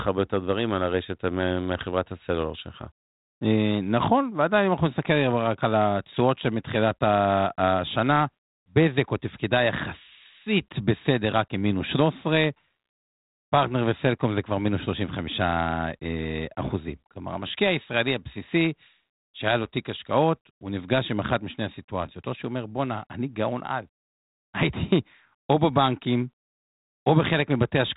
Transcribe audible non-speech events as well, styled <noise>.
הרבה יותר דברים על הרשת מחברת הסלולר שלך. אה, נכון ועדיין אם אנחנו נסתכל רק על התשואות שמתחילת השנה בזק או תפקידה יחסית בסדר רק עם מינוס 13. פרטנר וסלקום זה כבר מינוס 35 אה, אחוזים. כלומר, המשקיע הישראלי הבסיסי, שהיה לו תיק השקעות, הוא נפגש עם אחת משני הסיטואציות. או שהוא אומר, בואנה, אני גאון על. <laughs> הייתי או בבנקים, או בחלק מבתי